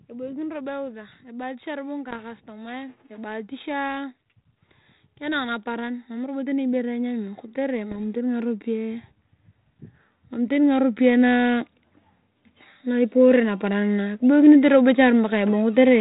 ebuikin robo eusa ebahatisha robo ngika customare kenana naparan mam robo tani ibere enyamio mam tani ngaropiyae na ipore naparan niboikinetei cha kongina paka ebong kotere